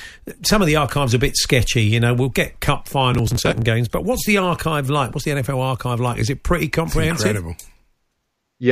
some of the archives are a bit sketchy. You know, we'll get cup finals and certain games, but what's the archive like? What's the NFL archive like? Is it pretty comprehensive? It's incredible.